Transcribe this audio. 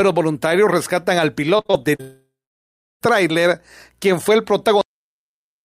voluntarios rescatan al piloto de la tráiler, quien fue el protagonista